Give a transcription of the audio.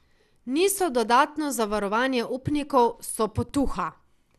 Niso dodatno zavarovanje upnikov, so potuha.